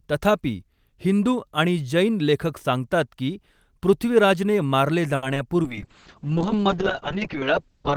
तथापि, हिंदू आणि जैन लेखक सांगतात की पृथ्वीराजने मारले जाण्यापूर्वी मुहम्मदला अनेक वेळा